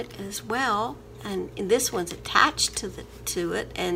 it as well. And, and this one's attached to the to it and